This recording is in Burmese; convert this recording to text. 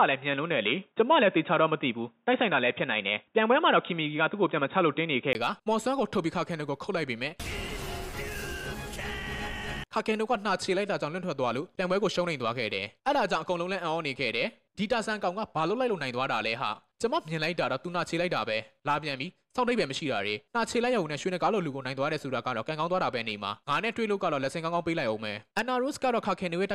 လည်းမြန်လုံးတယ်လေကျမလည်းတေချာတော့မသိဘူးတိုက်ဆိုင်တာလည်းဖြစ်နိုင်တယ်ပြန်ပွဲမှာတော့ခီမီခီကသူ့ကိုပြန်မချလို့တင်းနေခဲ့ကမော်ဆွမ်းကိုထုတ်ပြီးခခဲနိုကိုခုတ်လိုက်ပေမဲ့ခါကင်တို့ကနှာချေလိုက်တာကြောင့်လွင့်ထွက်သွားလို့တံပွဲကိုရှုံးနေသွားခဲ့တယ်။အဲ့ဒါကြောင့်အကုန်လုံးလည်းအံ့ဩနေခဲ့တယ်။ဒီတာဆန်ကောင်ကဘာလို့လိုက်လို့နိုင်သွားတာလဲဟာကျွန်မမြင်လိုက်တာတော့သူနာချေလိုက်တာပဲလာပြန်ပြီစောင့်တိတ်ပဲမရှိတာတွေနာချေလိုက်ရုံနဲ့ရွှေနကားလိုလူကိုနိုင်သွားတယ်ဆိုတာကတော့ကံကောင်းသွားတာပဲနေမှာငါနဲ့တွေ့လို့ကတော့လက်စင်ကောင်းကောင်းပေးလိုက်အောင်မယ်အန်နာရိုးစ်ကတော့ခါခင်နူရဲ့တိ